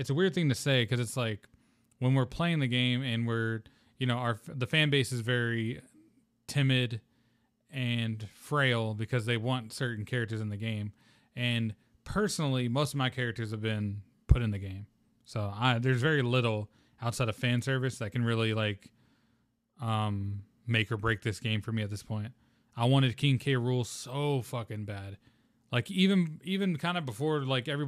it's a weird thing to say because it's like when we're playing the game and we're you know, our the fan base is very timid and frail because they want certain characters in the game. And personally, most of my characters have been put in the game, so I, there's very little outside of fan service that can really like um, make or break this game for me at this point. I wanted King K. Rool so fucking bad, like even even kind of before like everybody